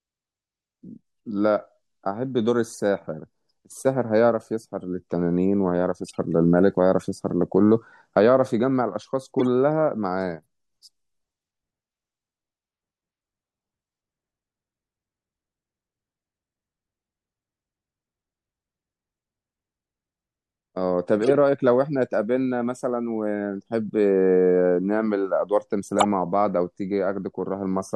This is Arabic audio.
لا احب دور الساحر الساحر هيعرف يسحر للتنانين وهيعرف يسحر للملك وهيعرف يسحر لكله هيعرف يجمع الاشخاص كلها معاه اه طب ايه رأيك لو احنا اتقابلنا مثلا ونحب آه، نعمل ادوار تمثيلية مع بعض او تيجي اخدك ونروح المسرح